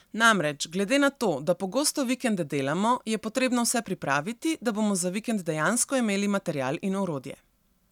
Namreč, glede na to, da pogosto vikende delamo, je potrebno vse pripraviti, da bomo za vikend dejansko imeli material in orodje.